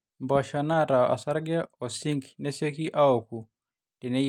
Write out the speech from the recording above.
impoosho naata osarge o zinc nesioki aaoku teneyieri